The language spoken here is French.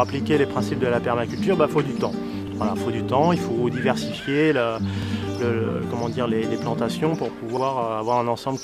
appliquer les principes de la permaculture, il bah, faut du temps. Voilà, il faut du temps, il faut diversifier comment dire, les, les, plantations pour pouvoir euh, avoir un ensemble qui